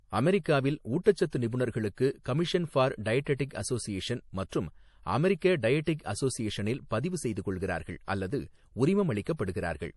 அமெரிக்காவில் ஊட்டச்சத்து நிபுணர்களுக்கு கமிஷன் ஃபார் டயடெடிக் அஸோஸியேஷன் மற்றும் அமெரிக்க டயடிக் அஸோஸியேஷனில் பதிவுசெய்து கொள்கிறார்கள் அல்லது உரிமம் அளிக்கப்படுகிறார்கள்.